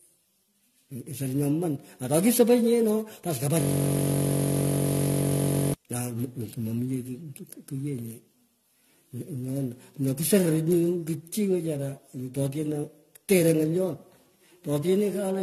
nyoman, ato kisoponyi yee noo bass kapa aaa mominye ki kigh ye nyu nyonu nyo ku soronyu ku chi wechara oto otino terei nyolyon oto otini kala